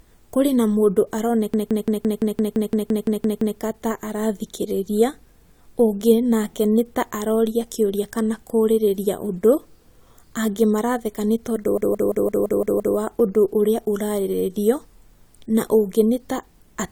kũrĩ na mũndũ aronekana ta arathikĩrĩria, ũngĩ nake nĩ ta aroria kĩũria kana kũũrĩrĩria ũndũ, angĩ maratheka nĩtondũ wa ũndũ ũrĩa ũrarĩrĩrio, na ũngĩ nĩ ta